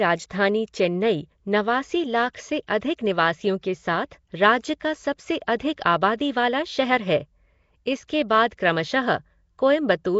राजधानी चेन्नई नवासी लाख से अधिक निवासियों के साथ राज्य का सबसे अधिक आबादी वाला शहर है, इसके बाद क्रमशः कोयंबटूर,